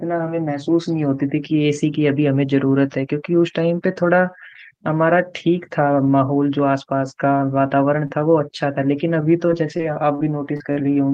इतना हमें महसूस नहीं होती थी कि एसी की अभी हमें जरूरत है क्योंकि उस टाइम पे थोड़ा हमारा ठीक था माहौल जो आसपास का वातावरण था वो अच्छा था लेकिन अभी तो जैसे आप भी नोटिस कर रही होंगी